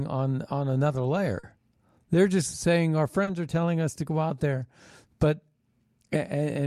on on another layer. They're just saying our friends are telling us to go out there, but and,